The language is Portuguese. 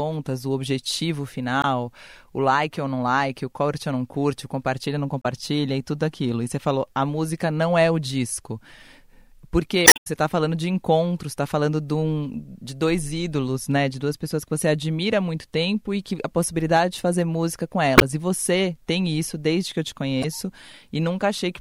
contas, o objetivo final, o like ou não like, o curte ou não curte, o compartilha ou não compartilha e tudo aquilo. E você falou, a música não é o disco. Porque você está falando de encontros, está falando de, um, de dois ídolos, né? De duas pessoas que você admira há muito tempo e que a possibilidade de fazer música com elas. E você tem isso desde que eu te conheço e nunca achei que